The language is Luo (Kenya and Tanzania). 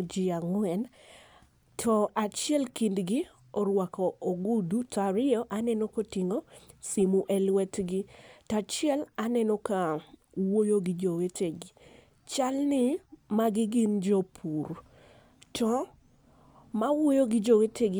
ji ang'wen to achiel kind gi orwako ogudu, to ariyo aneno ka oting'o simo e lwetgi to achiel aneno ka wuoyo gi jowete gi. Chal ni ma gi gin jopur to ma wuoyo gi jowete ge